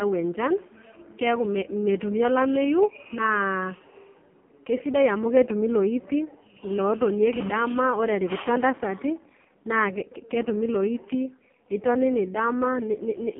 enchan, keeku metumi olamayu naa kisidai amu ketumi iloipin lotonieki dama ore eripisho ntasati naa ketumi iloipi, itonini dama